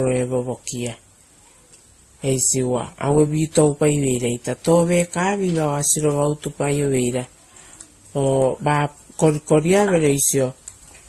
evovoki-ia. Eisi uva auevi toupaiveira ita, tovekavi oa sirova utupaioveira. Uva va korikoriavere oisio,